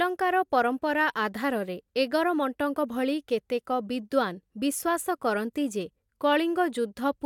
ଶ୍ରୀଲଙ୍କାର ପରମ୍ପରା ଆଧାରରେ ଏଗରମଣ୍ଟଙ୍କ ଭଳି କେତେକ ବିଦ୍ୱାନ୍‌ ବିଶ୍ୱାସ କରନ୍ତି ଯେ କଳିଙ୍ଗ ଯୁଦ୍ଧ